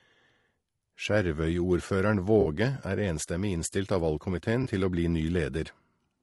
Skjervøy-ordføreren Waage er enstemmig innstilt av valgkomiteen til å bli ny leder.